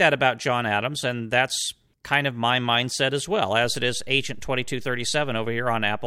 that about John Adams, and that's kind of my mindset as well, as it is Agent 2237 over here on Apple